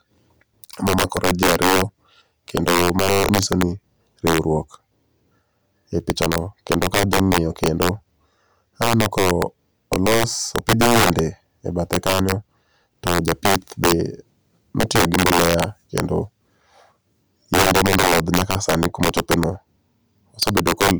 momakore jii ariyo kendo ma nyisoni riwruok. E pichano kendo kadhi ngiyo kendo, olos, opidh yiende bathe kanyo to japith be notiyo gi mbolea kendo yiende mondo olodh nyaka sani kuma ochope no osebedo ka